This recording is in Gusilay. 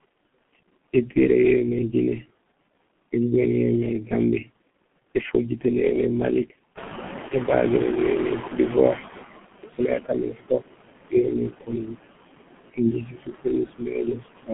étiyoree yo yoomé Guinée, érubahéén yo yoomé Gambie, éfojitéén yo yoomé Mali, ébagiréén yo yoomé Cote d'Ivoire, ésolee ya kaan mé futook yo yoomé Congo. Injé sisuk sa nimusmé ijoow so sasu.